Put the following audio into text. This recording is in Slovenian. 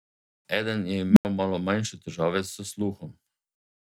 Eden je imel nato manjše težave s sluhom.